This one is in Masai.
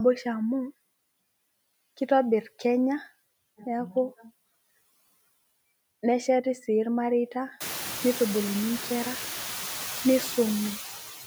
naboisho amu kitobir kenya neeku , nesheti sii irmareita , nitubuluni inkera, nisumi